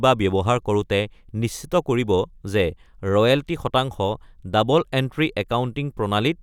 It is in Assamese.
বা ব্যৱহাৰ কৰোঁতে, নিশ্চিত কৰিব যে ৰয়েলটি শতাংশ ডাবল-এণ্ট্ৰি একাউণ্টিং প্ৰণালীত